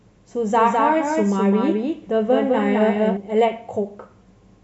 Suzairhe Sumari Devan Nair and Alec Kuok